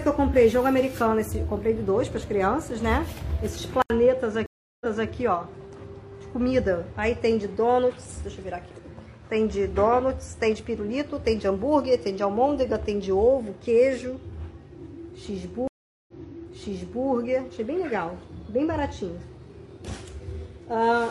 que eu comprei, jogo americano, esse, comprei de dois para as crianças, né? Esses planetas aqui, ó, de comida. Aí tem de donuts, deixa eu virar aqui. Tem de donuts, tem de pirulito, tem de hambúrguer, tem de almôndega, tem de ovo, queijo, cheeseburger. Achei bem legal, bem baratinho. Uh,